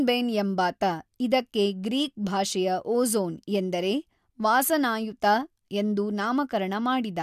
Schonbein ಎಂಬಾತ ಇದಕ್ಕೆ Greek ಭಾಷೆಯ ಓಜೋ಼ನ್ ಎಂದರೆ ವಾಸನಾಯುತ ಎಂದು ನಾಮಕರಣ ಮಾಡಿದ.